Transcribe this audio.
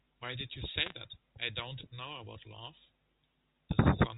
why did you say that I don't know about love?" the sun